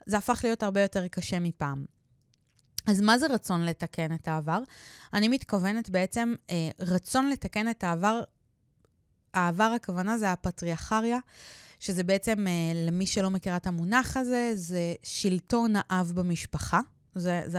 זה הפך להיות הרבה יותר קשה מפעם. אז מה זה רצון לתקן את העבר? אני מתכוונת בעצם, אה, רצון לתקן את העבר, העבר הכוונה זה הפטריארכיה, שזה בעצם, אה, למי שלא מכירה את המונח הזה, זה שלטון האב במשפחה. זה, זה